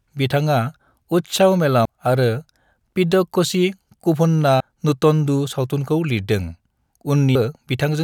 बिथाङा उल्सावमेलम आरो पिदक्कोझी कुभुन्ना नुटन्डु सावथुनफोरखौ लिरदों, उननियाबो बिथांजों